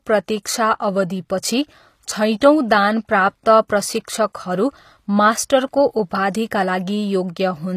प्रतिक्षा अवधिपछि, छैटौँ दान प्राप्त प्रशिक्षकहरू मास्टरको उपाधिका लागि योग्य